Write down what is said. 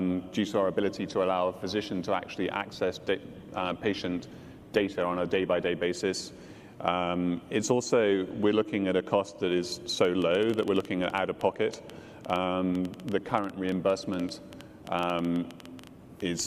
due to our ability to allow a physician to actually access uh, patient data on a day-by-day -day basis. Um, it's also, we're looking at a cost that is so low that we're looking at out-of-pocket. Um, the current reimbursement um, is